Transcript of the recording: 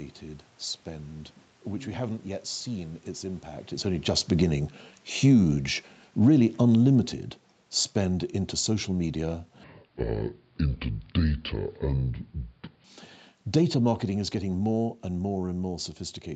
spend, which we haven't yet seen its impact, it's only just beginning, huge, really unlimited spend into social media, uh, into data. And data marketing is getting more and more and more sophisticated.